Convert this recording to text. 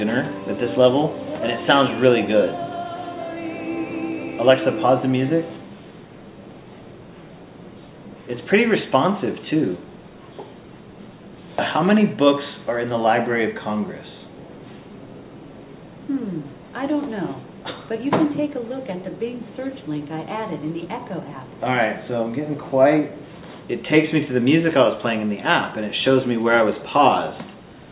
dinner at this level, and it sounds really good. Alexa, pause the music. It's pretty responsive too. How many books are in the Library of Congress? Hmm, I don't know. But you can take a look at the Bing search link I added in the Echo app. All right, so I'm getting quite. It takes me to the music I was playing in the app, and it shows me where I was paused.